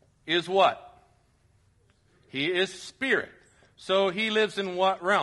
is what? He is spirit. So He lives in what realm?